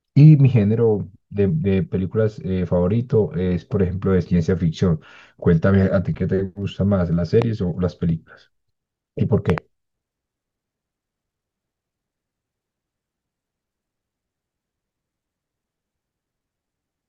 y mi género de, de películas eh, favorito es, por ejemplo, de ciencia ficción. Cuéntame a ti qué te gusta más, las series o las películas. ¿Y por qué?